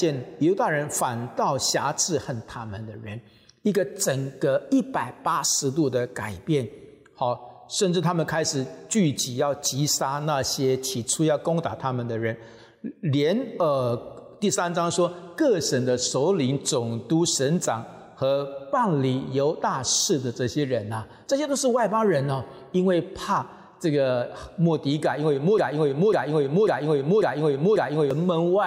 见犹大人反倒瑕疵恨他们的人，一个整个一百八十度的改变，好，甚至他们开始聚集要击杀那些起初要攻打他们的人，连呃第三章说各省的首领、总督、省长。和办理犹大事的这些人呐，这些都是外邦人哦，因为怕这个莫迪改，因为莫城门外